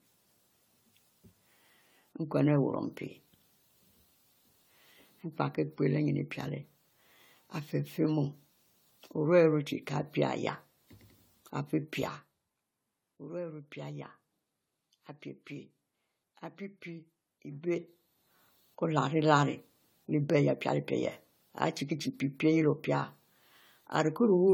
nkunu ari wuruple, ari nap-nap mie piekie pie leh nyin epale ifie-fieh mu oruie-ruie chie kie pie lay ifie pie oruie chie ipie ihieh are pie-pie, i pie abie olari lari leh abie ihieh lpie hay |chie-chie pie, irie kie ruie wu chie wu